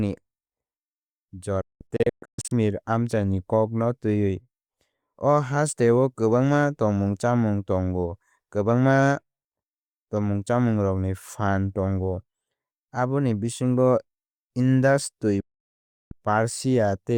jora tei Kashmir amchaini kokno twiwi. O hasteo kwbangma tongmung chamung tongo kwbangma tongmung chamungrokni phan tongo aboni bisingo Indus twima Persia